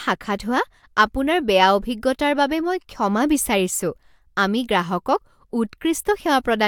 শাখাত হোৱা আপোনাৰ বেয়া অভিজ্ঞতাৰ বাবে মই ক্ষমা বিচাৰিছোঁ। আমি গ্ৰাহকক উৎকৃষ্ট সেৱা প্ৰদান